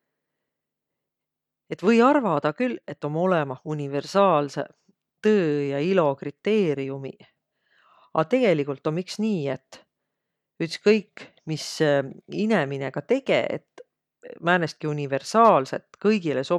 Et või arvadaq külh et om olõmah universaalsõq tõõ ja ilo kriteeriümiq, a tegeligult om iks nii, et ütskõik, mis inemine ka tege, et määnestki universaalsõt, kõigilõ